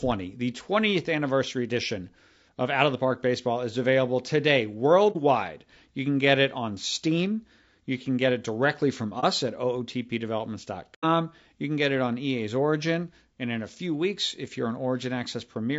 20. The 20th anniversary edition of Out of the Park Baseball is available today worldwide. You can get it on Steam. You can get it directly from us at ootpdevelopments.com. You can get it on EA's Origin. And in a few weeks, if you're an Origin Access Premier